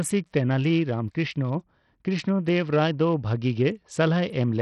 ᱨᱚᱥᱤᱠ ᱛᱮᱱᱟᱞᱤ ᱨᱟᱢᱠᱨᱤᱥᱱᱚ ᱠᱨᱤᱥᱱᱚᱫᱮᱵ ᱨᱟᱭ ᱫᱚ ᱵᱷᱟᱜᱤ ᱜᱮ ᱥᱟᱞᱦᱟᱭ ᱮᱢ